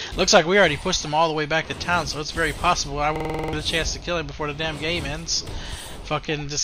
Looks like we already pushed him all the way back to town, so it's very possible I get a chance to kill him before the damn game ends. Fucking just